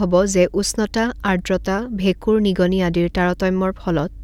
হ'ব যে উষ্ণতা, আৰ্দ্ৰতা, ভেঁকুৰ, নিগনি আদিৰ তাৰতম্যৰ ফলত